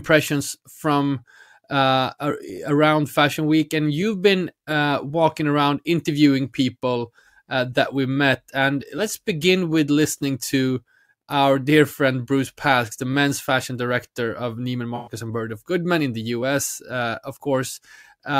impressions from uh, around Fashion Week. And you've been uh, walking around interviewing people uh, that we met. And let's begin with listening to our dear friend Bruce Pask, the men's fashion director of Neiman Marcus and Bergdorf Goodman in the US, uh, of course.